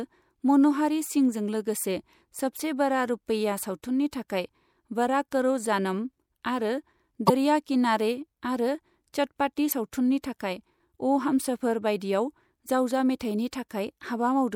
मन'हारी सिंहजों लोगोसे सबसे बड़ा रुपैया सावथुननि थाखाय 'वड़ा करो जानम' आरो 'दरिया किनारे' आरो चटपाटी सावथुननि थाखाय 'आ हमसफर' बाइदियाव जावजा मेथाइनि थाखाय हाबा